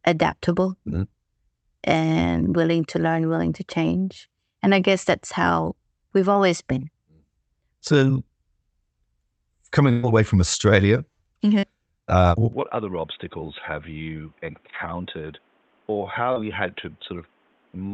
adaptable mm-hmm. and willing to learn, willing to change. And I guess that's how we've always been. So, coming all the way from Australia, mm-hmm. uh, what other obstacles have you encountered, or how have you had to sort of modify